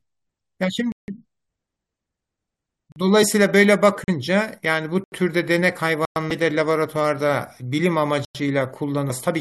Ya şimdi Dolayısıyla böyle bakınca yani bu türde denek hayvanlarının şeyde laboratuvarda bilim amacıyla kullanılması tabii